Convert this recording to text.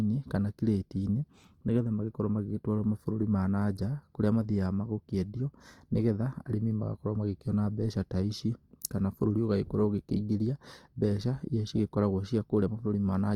kana kirĩtĩ-inĩ, nigetha makorwo magĩgĩtwarwo mabũrũrĩ ma nanja, kũrĩa mathiaga gũkĩendio nigetha arĩmi magakorwo makiona mbeca ta ĩcio, kana bũrũrĩ ugagĩkorwo ũkĩĩngĩria mbeca iria cigĩkoragwo cia kũrĩa mabũrũrĩ ma nanja